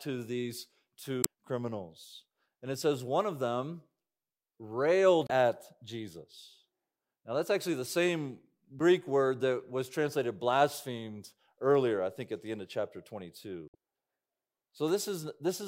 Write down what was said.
to these two criminals. And it says one of them railed at Jesus. Now, that's actually the same Greek word that was translated blasphemed earlier, I think at the end of chapter 22. So this is, this is